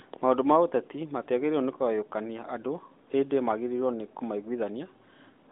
Maũndũ ma ũteti matiagĩrĩirũo kũgayũkania andũ ĩndĩ magĩrĩirũo kũmaiguithania